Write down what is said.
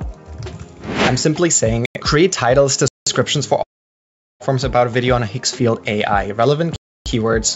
I'm simply saying create titles, descriptions for all platforms about a video on Field AI, relevant keywords,